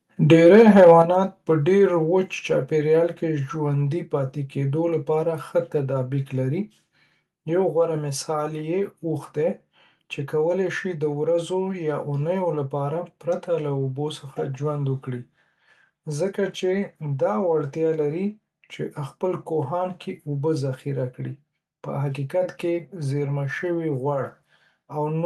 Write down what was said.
ډیری حیوانات په ډیر وچ چاپیریال کې د ژوندي پاتې کیدو لپاره ښه تطابق لري. یو غوره مثال یې اوښ دی، چې کولی شي د ورځو یا اونیو لپاره پرته له اوبو څخه ژوند وکړي ځکه چې دا وړتیا لري چې په خپل کوهان کې اوبه ذخیره کړي (په حقیقت کې زیرمه شوي غوړ). په